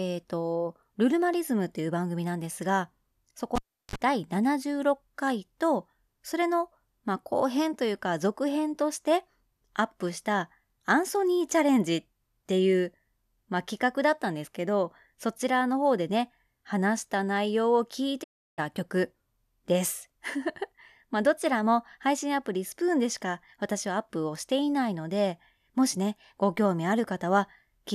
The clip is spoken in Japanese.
えっ、ー、と、ルルマリズムという番組なんですが、そこ第76回と、それの、まあ、後編というか続編としてアップしたアンソニーチャレンジっていうまあ、企画だったんですけど、そちらの方でね、話した内容を聞いてた曲です。まあ、どちらも配信アプリスプーンでしか私はアップをしていないので、もしね、ご興味ある方は聞